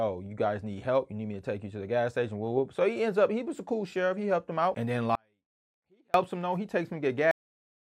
"Yo, you guys need help. You need me to take you to the gas station." Whoop, whoop. So he ends up. He was a cool sheriff. He helped them out, and then helps him know he takes him to get gas then